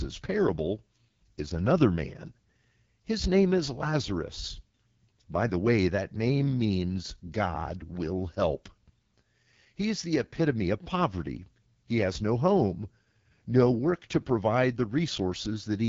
parable is another man. His name is Lazarus. By the way, that name means God will help. He is the epitome of poverty. He has no home, no work to provide the resources that he